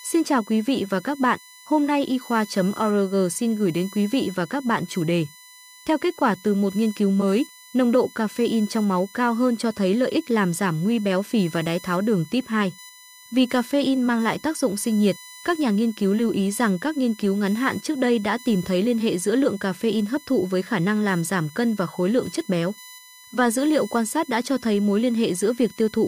Xin chào quý vị và các bạn, hôm nay y khoa.org xin gửi đến quý vị và các bạn chủ đề. Theo kết quả từ một nghiên cứu mới, nồng độ caffeine trong máu cao hơn cho thấy lợi ích làm giảm nguy béo phì và đái tháo đường type 2. Vì caffeine mang lại tác dụng sinh nhiệt, các nhà nghiên cứu lưu ý rằng các nghiên cứu ngắn hạn trước đây đã tìm thấy liên hệ giữa lượng caffeine hấp thụ với khả năng làm giảm cân và khối lượng chất béo. Và dữ liệu quan sát đã cho thấy mối liên hệ giữa việc tiêu thụ